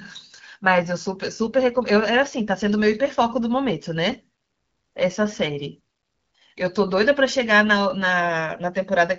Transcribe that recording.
mas eu super, super recomendo. Eu, é assim, tá sendo o meu hiperfoco do momento, né? Essa série. Eu tô doida pra chegar na, na, na temporada